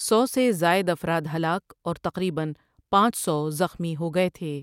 سو سے زائد افراد ہلاک اور تقریبا پانچ سو زخمی ہو گئے تھے ۔